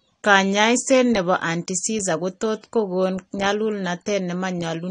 Kanyaiset nebo anti seizure kotot ko gon nyalulnatet ne manyalunot